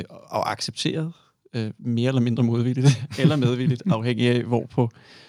og accepteret, øh, mere eller mindre modvilligt, eller medvilligt, afhængig af, hvor på,